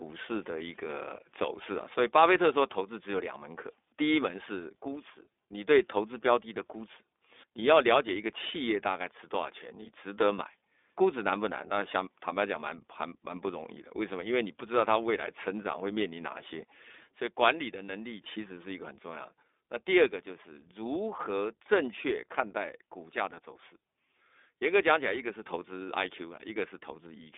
股市的一个走势啊，所以巴菲特说投资只有两门课，第一门是估值，你对投资标的的估值，你要了解一个企业大概值多少钱，你值得买。估值难不难？那想坦白讲，蛮蛮蛮不容易的。为什么？因为你不知道它未来成长会面临哪些，所以管理的能力其实是一个很重要的。那第二个就是如何正确看待股价的走势。严格讲起来，一个是投资 IQ 啊，一个是投资 EQ。